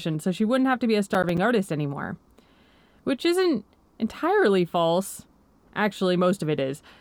so she wouldn't have to be a starving artist anymore. Which isn't entirely false. Actually, most of it is.